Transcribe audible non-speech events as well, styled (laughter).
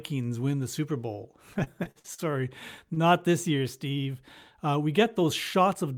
Vikings win the Super Bowl. (laughs) Sorry, not this year, Steve. Uh, we get those shots of